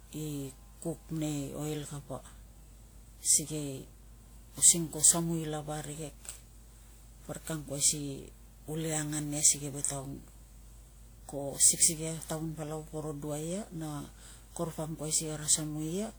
kuk nei oil kapa, sikei using ko samui lava arikek, parik ka angkuai si uli angan nia si keve taun. Ko siksikei a taun palau koro duai ia na koro pa angkuai si kara samui ia,